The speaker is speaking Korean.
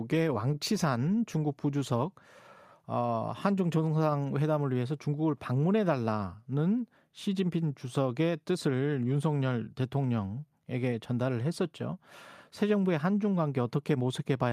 왕치산 중국 부주석 어, 한중 정상회담을 위해서 중국을 방문해 달라는 시진핑 주석의 뜻을 윤석열 대통령에게 전달을 했었죠. 새 정부의 한중 관계 어떻게 모색해 봐야